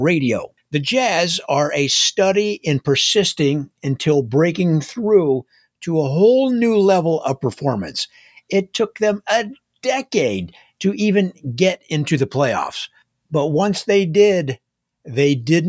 radio. The Jazz are a study in persisting until breaking through to a whole new level of performance. It took them a decade to even get into the playoffs. But once they did, they didn't